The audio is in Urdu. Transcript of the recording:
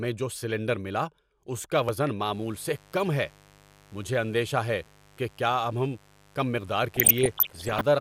ہمیں جو سلنڈر ملا اس کا وزن معمول سے کم ہے۔ مجھے اندیشہ ہے کہ کیا اب ہم کم مقدار کے لیے زیادہ